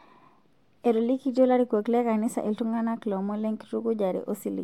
Eitolikitio lairikok le kanisa ltung'ana lomon lenkitukujare osiligi